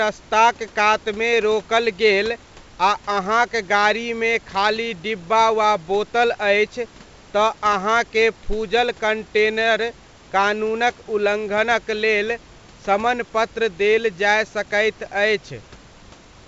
रस्ताक कातमे रोकल गेल आ अहाँक गाड़ीमे खाली डिब्बा वा बोतल अछि तँ अहाँकेँ फूजल कण्टेनर कानूनक उल्लङ्घनक लेल समन पत्र देल जाय सकैत अछि।